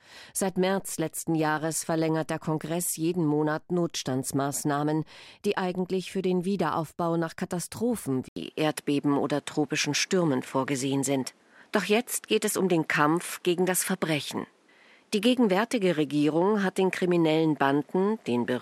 Seit März letzten Jahres verlängert der Kongress jeden Monat Notstandsmaßnahmen, die eigentlich für den Wiederaufbau nach Katastrophen wie Erdbeben oder tropischen Stürmen vorgesehen sind. Doch jetzt geht es um den Kampf gegen das Verbrechen. Die gegenwärtige Regierung hat den kriminellen Banden, den